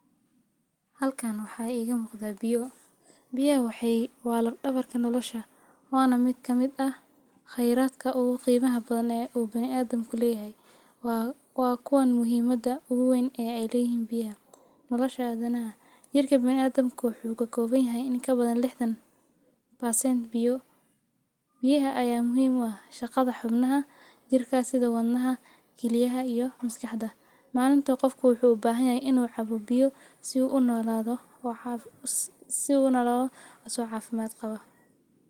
Halkan waxaa iga muqda biyo. Biyaha waa lafdhabarka nolasha waana mid kamid ah qeyradka ogu qiimaha badan ee u biniadamka leeyahy waa kuwan muhiimada ogu wayn ay leyihiin biyaha nolashadana jirka biniadamka waxuu kakobanyahy in ka badan lixdan percent biyo biyaha aya muhiim u ah shaqada xubnaha jirka sida wadnaha kiliyaha iyo maskaxda. Malinta qofka waxuu u bahanyahy inu cabo biyo si u unolaado asago cafimaad qabo.